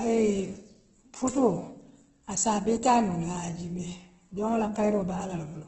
futoo assaa betiyaanuŋ haa ye bi bi bii woo la kayroo be allah la bulu